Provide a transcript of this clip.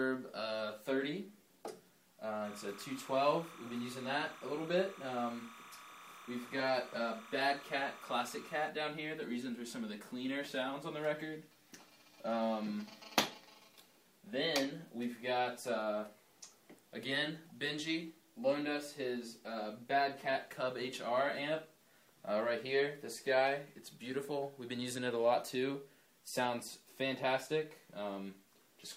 uh, 30. Uh, it's a 212. We've been using that a little bit. Um, we've got Bad Cat, Classic Cat down here that reasons for some of the cleaner sounds on the record. Um, then we've got, again, Benji, loaned us his uh, Bad Cat Cub HR amp uh, right here. This guy, it's beautiful. We've been using it a lot too. Sounds fantastic. Um, just